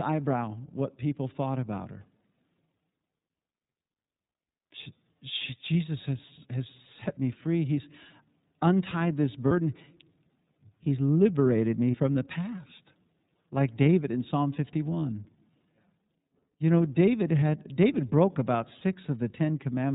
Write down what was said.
eyebrow what people thought about her. She, she, Jesus has, has set me free. He's untied this burden. He's liberated me from the past, like David in Psalm 51. You know, David had David broke about six of the Ten Commandments